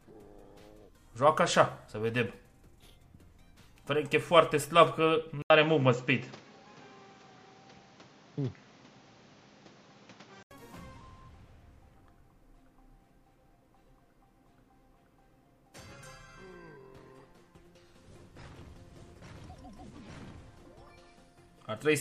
Joacă așa, să vedem. Frank e foarte slab că nu are movement speed. Hmm. Ar trebui să